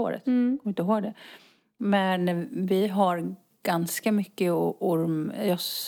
året. Mm. Kommer inte ihåg det. Men vi har ganska mycket orm. Jag som